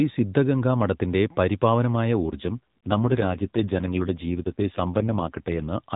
സിദ്ധഗംഗാ മഠത്തിന്റെ പരിപാവനമായ ഊർജ്ജം നമ്മുടെ രാജ്യത്തെ ജനങ്ങളുടെ ജീവിതത്തെ സമ്പന്നമാക്കട്ടെയെന്ന്